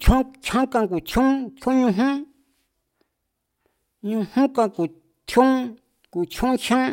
jyán kan ku̱ tjíón, tjíón ñujún, ñujún kan ku̱ tjíón jyán,